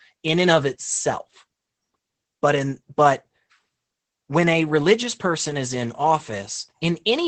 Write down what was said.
in and of itself but in but when a religious person is in office in any